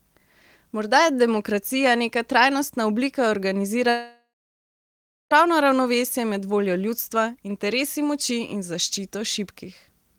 Morda je demokracija neka trajnostna oblika organiziranja pravo ravnovesje med voljo ljudstva, interesi moči in zaščito šibkih.